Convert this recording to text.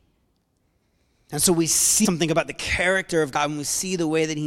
And so we see something about the character of God and we see the way that he